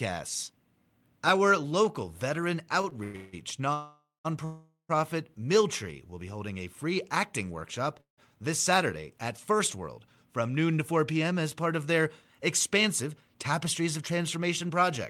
podcasts. Our local veteran outreach nonprofit Milltree will be holding a free acting workshop this Saturday at First World from noon to 4 p.m. as part of their expansive Tapestries of Transformation project.